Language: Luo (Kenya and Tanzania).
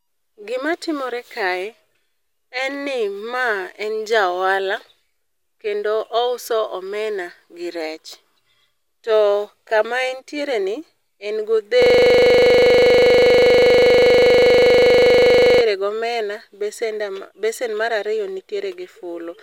Gi ma timore kae en ni ma en ja ohala kendo ouso omena gi rech. To ka ma en tiere ni en gi odheru omena ,besende besen mar ariyo nitiere gi fulu.